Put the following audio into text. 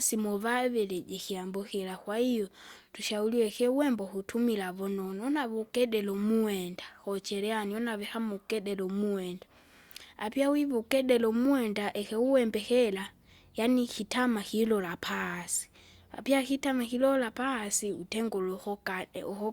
Lasima uvavili jikiambukira, kwahiyo, tushauriwe kiwembe ukutumila vunonu une avukedele umwenda, kuchereani une avikamo ukedele umwenda. Apia wivukedere umwenda, ikiuwembe kira, yaani kitama kilula paasi, apyakitama kilola paasi, utengure ukukade